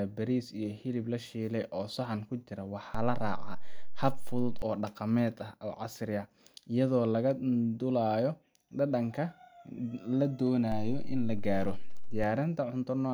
bariis iyo hilib la shiilay oo saxan ku jira, waxaa la raacaa hab fudud oo dhaqameed ama casri ah, iyadoo laga duulayo dhadhanka la doonayo in la gaaro. Diyaarinta cunto